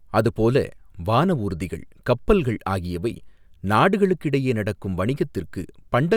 அது போல வானஊர்திகள், கப்பல்கள் ஆகியவை நாடுகளுக்கிடையே நடக்கும் வணிகத்திற்கு